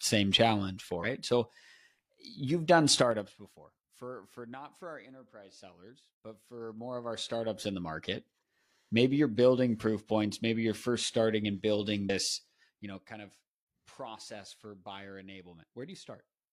same challenge for, right? So you've done startups before for for not for our enterprise sellers, but for more of our startups in the market maybe you're building proof points maybe you're first starting and building this you know kind of process for buyer enablement where do you start